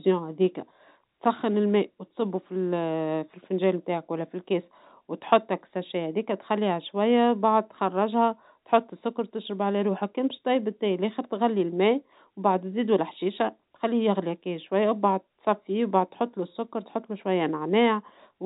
هذيكا، تسخن الما وتصبوا في الفنجان نتاعك ولا في الكاس ، تحط هكا الساشية هذيكا تخليها شوية بعد تخرجها تحط السكر تشرب على روحك ، كان باش تطيب الشاي لاخر تغلي الما من بعد تزيدوا الحشيشة تخليه يغلي هكا شوية ، بعد تصفيه تحطلوا سكر شوية نعناع